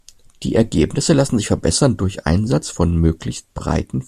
Die Ergebnisse lassen sich verbessern, durch Einsatz von möglichst breiten